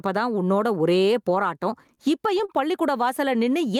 தான் உன்னோட ஒரே போராட்டம். இப்பயும் பள்ளிக்கூட வாசல்ல நின்னு